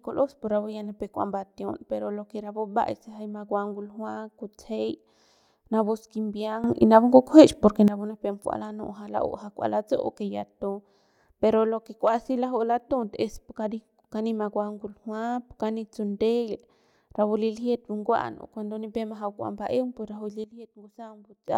kul'os pu rapu ya nipep kua mbatiun pero rapu mba'aik se jay bukua nguljua kutsejei napu skimbiang y napu ngukjuech porque napu nipem kua lanu'u o la'u ja ya kua latsu'u ya tu pero lo que si kua laju'u latut es pu karit kani makua nguljua pu kani tsundel rapu liljit bunguan o cuando nipep mbajau kua mba'eung pu rajuik liljit ngusaung tsau